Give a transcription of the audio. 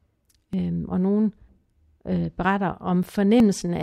Øhm, og nogen øh, beretter om fornemmelsen